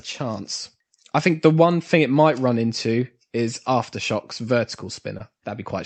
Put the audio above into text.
chance. I think the one thing it might run into is Aftershock's vertical spinner. That'd be quite